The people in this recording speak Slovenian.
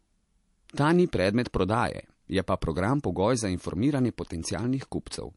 Ta ni predmet prodaje, je pa program pogoj za informiranje potencialnih kupcev.